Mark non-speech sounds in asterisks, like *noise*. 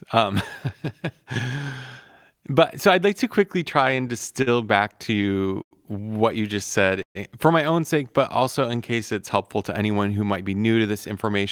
Um, *laughs* But so I'd like to quickly try and distill back to you what you just said eh, for my own sake, but also in case it's helpful to anyone who might be new to this information